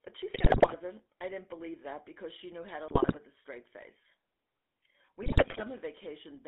But she said it wasn't. I didn't believe that because she knew how to lie with a straight face. We had a summer vacation